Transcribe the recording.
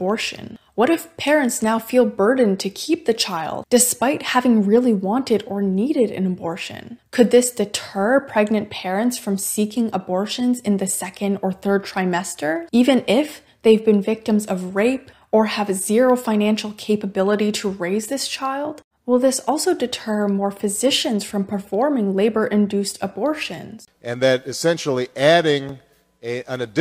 abortion, what if parents now feel burdened to keep the child despite having really wanted or needed an abortion? Could this deter pregnant parents from seeking abortions in the second or third trimester, even if they've been victims of rape or have zero financial capability to raise this child? Will this also deter more physicians from performing labor induced abortions? And that essentially adding a, an